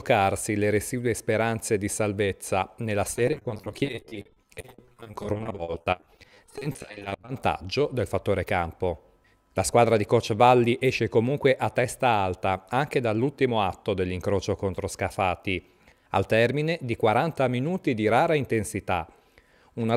giocarsi le residue speranze di salvezza nella serie contro Chieti e, ancora una volta, senza il vantaggio del fattore campo. La squadra di Coach Valli esce comunque a testa alta anche dall'ultimo atto dell'incrocio contro Scafati, al termine di 40 minuti di rara intensità, una